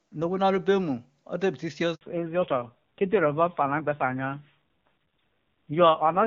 no̠ owho no o̠ro̠ obo̠ emu ote sei zio̠ oto̠ ke edhere ve̠ ofa a je̠ sai nya? Yo̠ ono̠